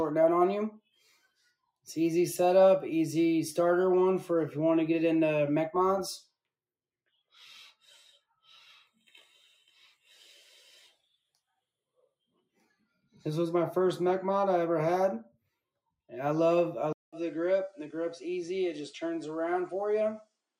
out on you. It's easy setup, easy starter one for if you want to get into mech mods. This was my first mech mod I ever had. And I love I love the grip. The grip's easy. It just turns around for you.